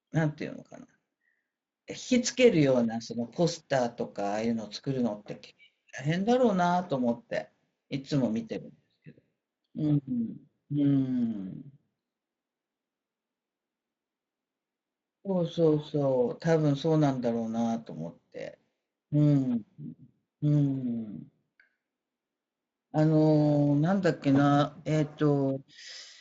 う、なんていうのかな。引きつけるような、そのポスターとか、ああいうのを作るのって、大変だろうなと思って、いつも見てるんですけど。うん。うん。そうそうそう、多分そうなんだろうなと思って。うん、うん。あのーなんだっけな、えっと、